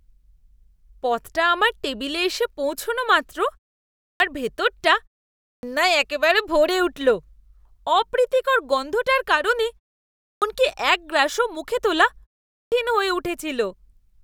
পদটা আমার টেবিলে এসে পৌঁছনো মাত্র ভিতরটা ঘেন্নায় একেবারে ভরে উঠল। অপ্রীতিকর গন্ধটার কারণে এমনকি এক গ্রাসও মুখে তোলা কঠিন হয়ে উঠেছিল।